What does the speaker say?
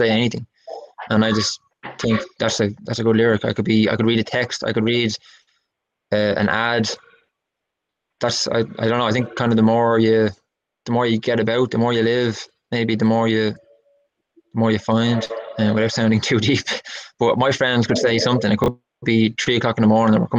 say anything, and I just think that's a that's a good lyric. I could be I could read a text. I could read uh, an ad. That's I, I don't know. I think kind of the more you the more you get about, the more you live. Maybe the more you the more you find, uh, without sounding too deep. But my friends could say something. It could be three o'clock in the morning and we're coming